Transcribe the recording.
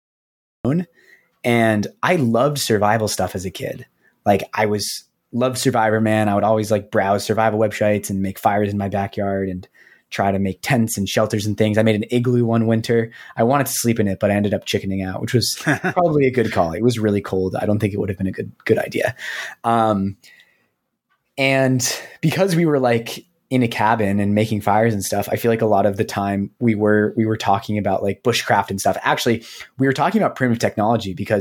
Alone, and I loved survival stuff as a kid. Like I was loved Survivorman. I would always like browse survival websites and make fires in my backyard and try to make tents and shelters and things. I made an igloo one winter. I wanted to sleep in it, but I ended up chickening out, which was probably a good call. It was really cold. I don't think it would have been a good good idea. Um, and because we were like in a cabin and making fires and stuff i feel like a lot of the time we were we were talking about like bushcraft and stuff actually we were talking about primitive technology because